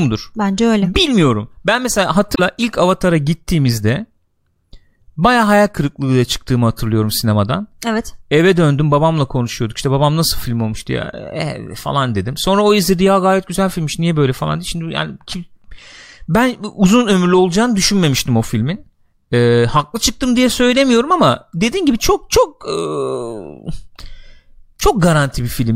mudur? Bence öyle. Bilmiyorum. Ben mesela hatırla ilk Avatar'a gittiğimizde Baya hayal kırıklığıyla çıktığımı hatırlıyorum sinemadan. Evet. Eve döndüm babamla konuşuyorduk. İşte babam nasıl film olmuş diye e, e falan dedim. Sonra o izledi ya gayet güzel filmmiş. Niye böyle falan diye. Şimdi yani kim... ben uzun ömürlü olacağını düşünmemiştim o filmin. E, haklı çıktım diye söylemiyorum ama dediğin gibi çok çok e, çok garanti bir filmdi